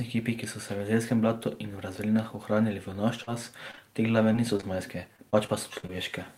kipih, ki so se v jezerskem blatu in v razvalinah ohranili v naš čas, te glave niso zmajske, pač pa so človeške.